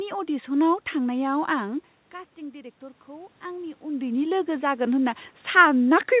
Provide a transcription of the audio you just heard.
अ'डिशनाव थांनायाव आं कास्टिं डिरेक्टरखौ आंनि उन्दैनि लोगो जागोन होन्ना सानाखैमोन!